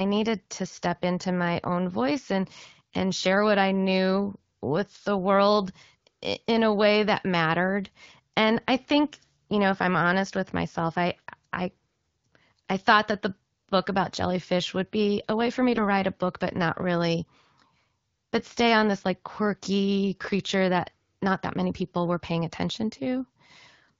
needed to step into my own voice and and share what I knew with the world in a way that mattered. And I think, you know, if I'm honest with myself, I I I thought that the book about jellyfish would be a way for me to write a book but not really but stay on this like quirky creature that not that many people were paying attention to.